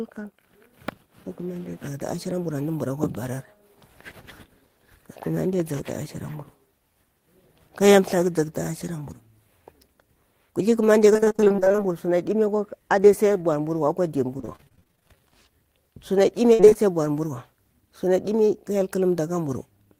kal ka ƙamanəe thakta ashiramburu antu mbura kwa barari ka ƙamde thaktu ashinra mburu ka hyel thaku thaktu ashiramburu ka kuthli ƙaməe thaktu ashiramburu kata ƙalumta suna ɗimi ade si aɓau burwa suna dimi ade si aɓau burwa suna dimi ka hyel ƙu lumtalamburu